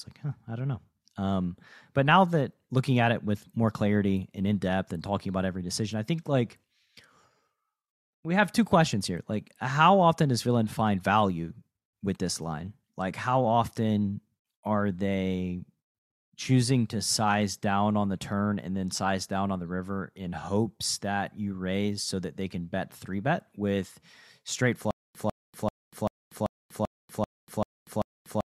like, huh, I don't know. Um, but now that looking at it with more clarity and in depth and talking about every decision, I think like we have two questions here. Like, how often does Villain find value with this line? Like, how often are they choosing to size down on the turn and then size down on the river in hopes that you raise so that they can bet three bet with straight flushes